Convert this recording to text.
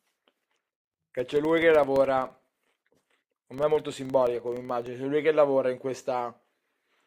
che c'è lui che lavora, per me è molto simbolica come immagine, c'è lui che lavora in questa